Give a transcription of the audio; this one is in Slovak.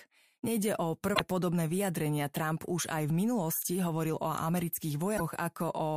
Nejde o prvé podobné vyjadrenia, Trump už aj v minulosti hovoril o amerických vojakoch ako o